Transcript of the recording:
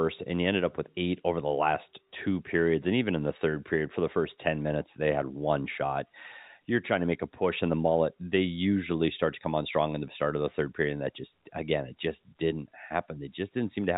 first, and you ended up with eight over the last two periods, and even in the third period for the first 10 minutes, they had one shot you're trying to make a push in the mullet, they usually start to come on strong in the start of the third period. And that just, again, it just didn't happen. They just didn't seem to